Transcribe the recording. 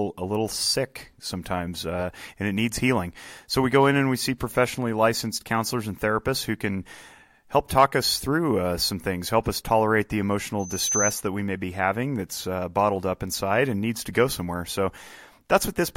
a little sick sometimes, uh, and it needs healing. So we go in and we see professionally licensed counselors and therapists who can help talk us through uh, some things, help us tolerate the emotional distress that we may be having that's uh, bottled up inside and needs to go somewhere. So that's what this